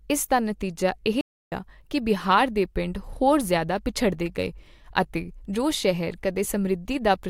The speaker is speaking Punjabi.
ਇਸ ਦਾ ਨਤੀਜਾ ਇਹ ਹੋਇਆ ਕੀ ਬਿਹਾਰ ਦੇ ਪਿੰਡ ਹੋਰ ਜ਼ਿਆਦਾ ਪਿਛੜਦੇ ਗਏ ਅਤੇ ਜੋ ਸ਼ਹਿਰ ਕਦੇ ਸਮ੍ਰਿੱਧੀ ਦਾ